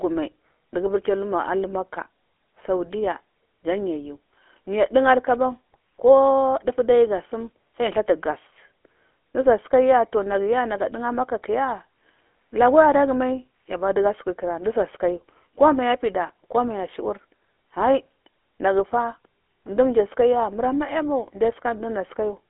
agumal dugu aburi ali makkah saudiya jan yayu mi adugai kuban kodufa duyayu gasum sai yu athahigas dusuasukayu nagu aduga makkak kuya lagu aragu mal abardugu asukara komayi apida ju ashuwu kal nagufa mdu mji asukayu murmayamu nduda asukayu